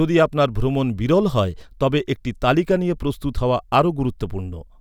যদি আপনার ভ্রমণ বিরল হয়, তবে একটি তালিকা নিয়ে প্রস্তুত হওয়া আরও গুরুত্বপূর্ণ।